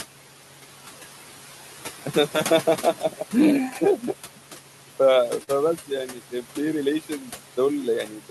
ف... فبس يعني الامبلوي ريليشنز دول يعني